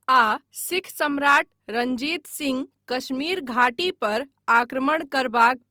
आ सिख सम्राट रण्जीत सिँह कश्मीर घाटीपर आक्रमण करबाक